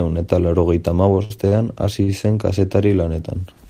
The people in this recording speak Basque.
eta laurogeita hamabostean hasi zen kazetari lanetan.